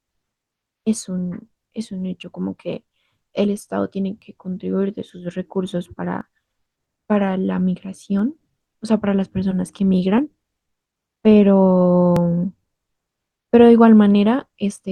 es un, es un hecho como que el Estado tiene que contribuir de sus recursos para, para la migración, o sea, para las personas que migran, pero, pero de igual manera, este,